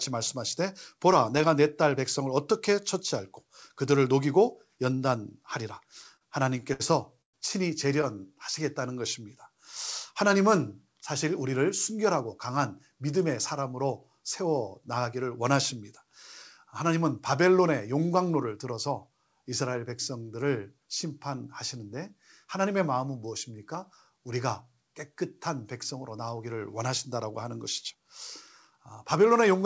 말씀하시되 보라 내가 내 딸 백성을 어떻게 처치할고 그들을 녹이고 연단하리라. 하나님께서 친히 재련하시겠다는 것입니다. 하나님은 사실 우리를 순결하고 강한 믿음의 사람으로 세워 나가기를 원하십니다. 하나님은 바벨론의 용광로를 들어서 이스라엘 백성들을 심판하시는데 하나님의 마음은 무엇입니까? 우리가 깨끗한 백성으로 나오기를 원하신다라고 하는 것이죠. 아, 바벨론의